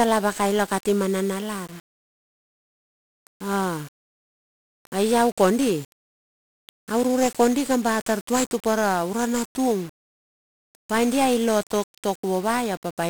dala vakaila kati mananalar. A iau kodi, a ururek kodi kaba a tar tuai tupere ura natung pa paidia ilo toktok vovai a paidia